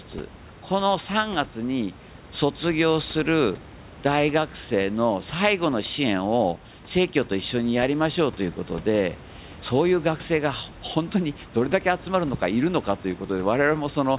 卒、この3月に卒業する大学生の最後の支援を生協と一緒にやりましょうということで、そういう学生が本当にどれだけ集まるのかいるのかということで、我々もその